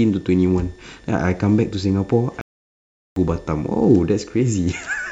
to twenty one then I come back to singapore go batam !wow! that's crazy